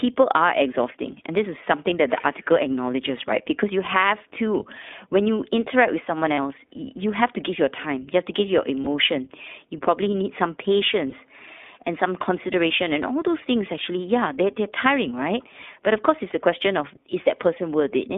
people are exhausting. And this is something that the article acknowledges, right? Because you have to, when you interact with someone else, you have to give your time, you have to give your emotion, you probably need some patience and some consideration and all those things actually yeah they're, they're tiring right but of course it's a question of is that person worth it